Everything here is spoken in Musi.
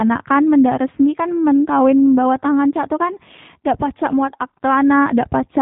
anak kan men dak resmikan men kawen bawah tangan cak tu kan dak pacak mbuat akte anak dak pacak